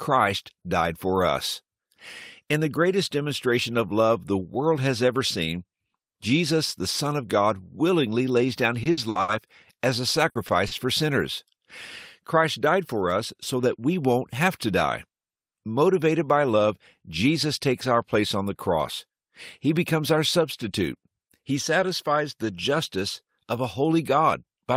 Christ died for us. In the greatest demonstration of love the world has ever seen, Jesus the son of God willingly lays down his life as a sacrifice for sinners. Christ died for us so that we won't have to die. Motivated by love, Jesus takes our place on the cross. He becomes our substitute. He satisfies the justice of a holy God by